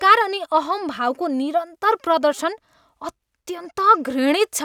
अनि अहम्भावको निरन्तर प्रदर्शन अत्यन्त घृणित छ।